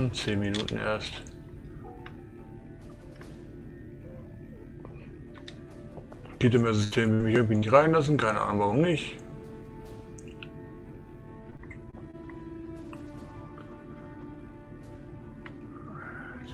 10 Minuten erst. Geht im System will mich irgendwie nicht reinlassen, keine Ahnung warum nicht.